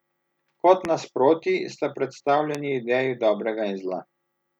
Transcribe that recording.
Kot nasprotji sta predstavljeni ideji dobrega in zla.